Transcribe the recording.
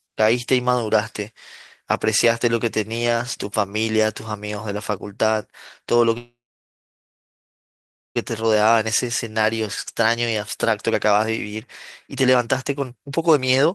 caíste y maduraste. Apreciaste lo que tenías, tu familia, tus amigos de la facultad, todo lo que te rodeaba en ese escenario extraño y abstracto que acababas de vivir, y te levantaste con un poco de miedo,